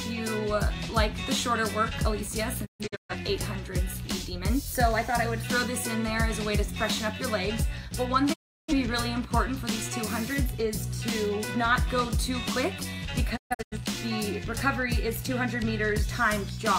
you like the shorter work, Alysia, since you're an 800 speed demon. So I thought I would throw this in there as a way to freshen up your legs. But one thing gonna be really important for these 200s is to not go too quick because the recovery is 200 meters timed jog,